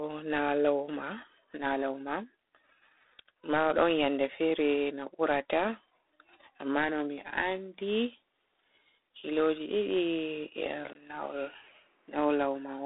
nalauma nalauma. Amma ɗon yende fere mi burata amma no mi anndi kiluji didi ye nal-naulauma